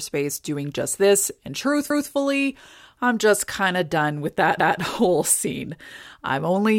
cyberspace doing just this, and truthfully, I'm just kind of done with that whole scene. I'm only